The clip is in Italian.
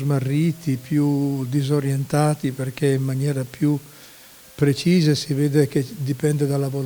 smarriti, più disorientati perché in maniera più precisa si vede che dipende dalla